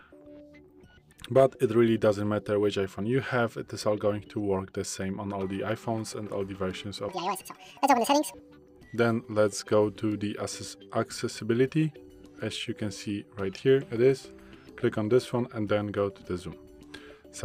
but it really doesn't matter which iPhone you have, it is all going to work the same on all the iPhones and all the versions of the iOS. So, let's open the settings, then let's go to the access accessibility as you can see right here it is. Click on this one and then go to the zoom.